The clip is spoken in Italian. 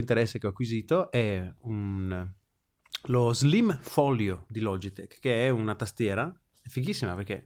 interesse che ho acquisito è un lo Slim Folio di Logitech, che è una tastiera è fighissima perché